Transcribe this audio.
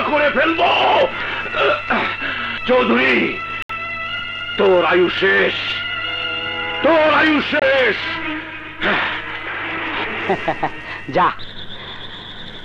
করে ফেলব চৌধুরী তোর আয়ু শেষ তোর আয়ু শেষ যা